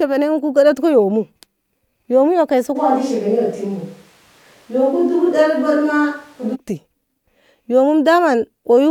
shafenan ku gadɗati yomu yomu yo koiso andi shafene bu yuko dubu dari bad ma ku dukti yumo oyum mu daman mu